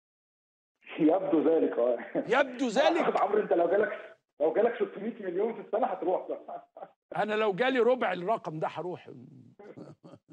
يبدو ذلك اه يبدو ذلك عمرو انت لو جالك لو جالك 600 مليون في السنه هتروح انا لو جالي ربع الرقم ده هروح